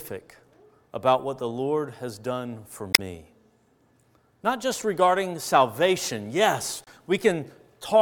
about what the Lord has done for me? Not just regarding salvation. Yes, we can talk